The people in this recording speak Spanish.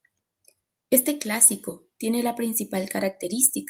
Este clásico tiene la principal característica